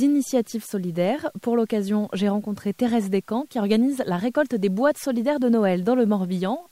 initiatives solidaires. Pour l'occasion, j'ai rencontré Thérèse Descamps qui organise la récolte des boîtes solidaires de Noël dans le Morbihan,